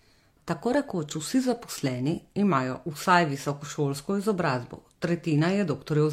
Tako rekoč vsi zaposleni imajo vsaj visokošolsko izobrazbo, tretjina je doktorjev